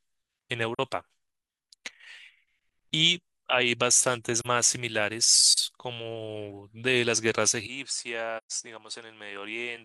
en Europa. Y hay bastantes más similares, como de las guerras egipcias, digamos en el Medio